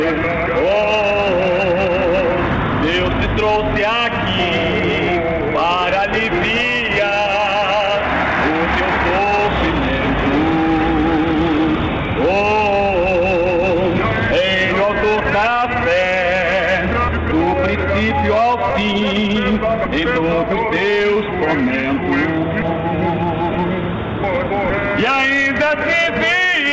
Oh, Deus te trouxe aqui para aliviar o teu sofrimento. Oh, em nosso café, do princípio ao fim, em todos os teus momentos. E ainda se